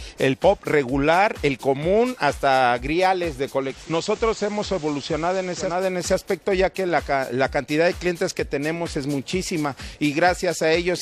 el pop regular, el común, hasta griales de colección. Nosotros hemos evolucionado en ese aspecto ya que la, cantidad de clientes que tenemos es muchísima y gracias a ellos